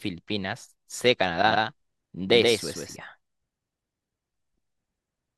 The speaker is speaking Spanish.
Filipinas, C, Canadá, D, Suecia.